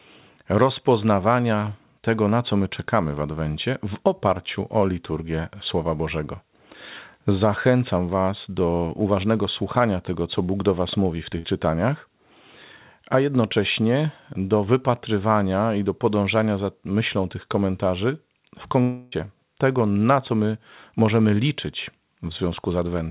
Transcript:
rozpoznawania tego, na co my czekamy w Adwencie, w oparciu o liturgię Słowa Bożego. Zachęcam Was do uważnego słuchania tego, co Bóg do Was mówi w tych czytaniach, a jednocześnie do wypatrywania i do podążania za myślą tych komentarzy w konkrecie tego, na co my możemy liczyć w związku z Adwentem